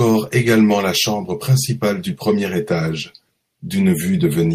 également la chambre principale du premier étage d'une vue de Venise.